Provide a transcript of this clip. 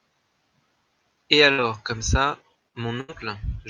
Et alors, comme ça, mon oncle,